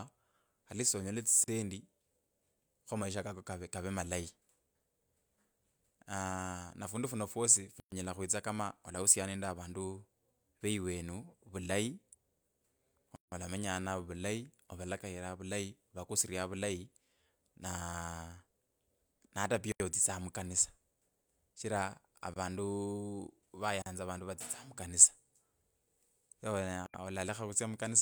atlist onyole etsisendi khumaisha kako kave kave malayi, aaa na fundu funo fwosi funyala khwitsa kama olahusiana nende avandu vulayi damanya ninavo vulayi ovalakaira vulayi ovakusirya vulayi naa ata pia otsitsa mukanisa. Onyela olalekha khutsya mukanisa